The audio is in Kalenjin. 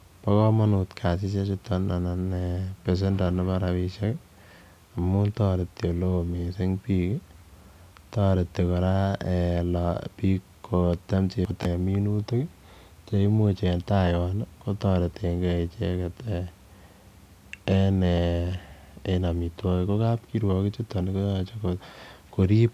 Bo komonut kasishek chuto anan besendo nebo rabishek amun toreti ele o mising biik toreti kora biik kotem minutik cheimuch en ta yon kotoretenge icheget en amitwwogik. KO kap kirwok ichuton koyoche korip